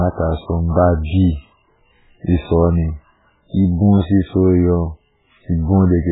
kamata saukpe ba abiiibou sai sauŋe diki